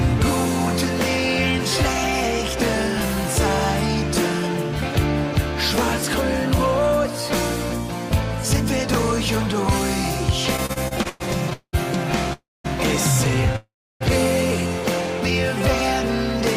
wir werden